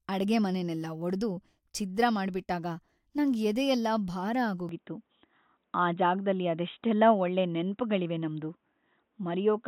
ಅಡ್ಗೆಮನೆನೆಲ್ಲ ಒಡ್ದು ಛಿದ್ರ ಮಾಡ್ಬಿಟ್ಟಾಗ‌ ನಂಗ್ ಎದೆಯೆಲ್ಲ ಭಾರ ಆಗೋಗಿತ್ತು. ಆ ಜಾಗ್ದಲ್ಲಿ ಅದೆಷ್ಟೆಲ್ಲ ಒಳ್ಳೆ ನೆನ್ಪ್‌ಗಳಿವೆ ನಮ್ದು,